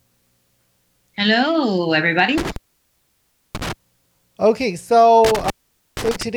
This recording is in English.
Hello, everybody. Okay, so today's